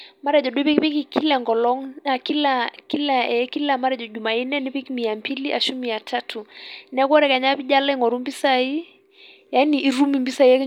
matejo duo epikipiki Kila engolong' Kila wiki kia ejumnne, nipik miambili ashu mia tatu, neeku ore Kenya piijo alo aing'oru impisai Yani itum impisai